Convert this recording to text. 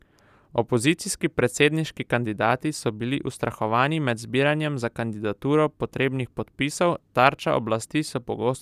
Opozicijski predsedniški kandidati so bili ustrahovani med zbiranjem za kandidaturo potrebnih podpisov, tarča oblasti so pogosto